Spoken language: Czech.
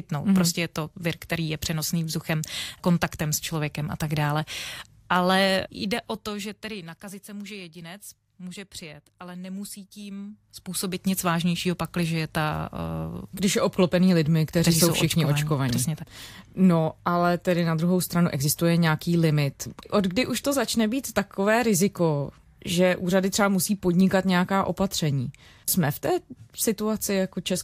chytnout. Mm. Prostě je to vir, který je přenosný vzduchem, kontaktem s člověkem a tak dále. Ale jde o to, že tedy nakazit se může jedinec, může přijet, ale nemusí tím způsobit nic vážnějšího, pakliže je ta... Uh, Když je obklopený lidmi, kteří, kteří jsou, všichni očkovaní. očkovaní. Přesně tak. No, ale tedy na druhou stranu existuje nějaký limit. Od kdy už to začne být takové riziko, že úřady třeba musí podnikat nějaká opatření? Jsme v té situaci jako Česká